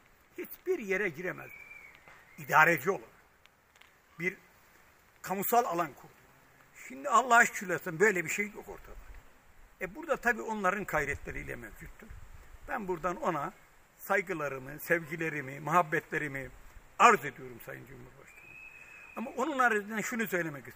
hiçbir yere giremez. İdareci olur. Bir kamusal alan kurdu. Şimdi Allah'a şükür böyle bir şey yok ortada. E burada tabii onların gayretleriyle mevcuttur. Ben buradan ona saygılarımı, sevgilerimi, muhabbetlerimi, arz ediyorum Sayın Cumhurbaşkanı. Ama onun haricinde şunu söylemek